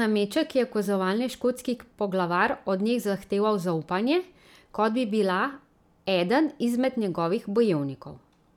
nameček je ukazovalni škotski poglavar od nje zahteval zaupanje, kot bi bila eden izmed njegovih bojevnikov.